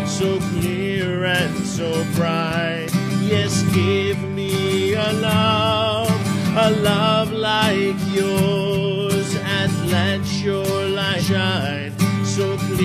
so clear and so bright. Yes, give me a love, a love like